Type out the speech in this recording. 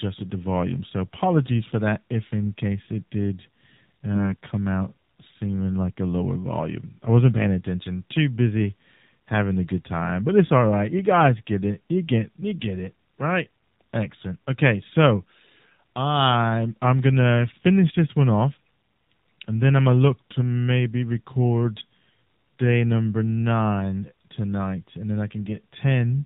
adjusted the volume. So apologies for that if in case it did uh, come out seeming like a lower volume. I wasn't paying attention. Too busy having a good time. But it's all right. You guys get it. You get you get it, right? Excellent. Okay, so I'm I'm gonna finish this one off, and then I'm gonna look to maybe record day number nine tonight, and then I can get ten